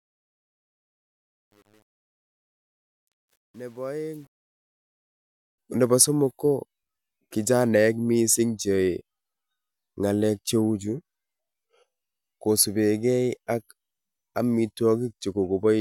kalyet eng' emet. Nebo aeng' nebo somok ko, kichanaek missing cheae ng'alek cheu chu kosubegei ak amitwogik che kogoboisie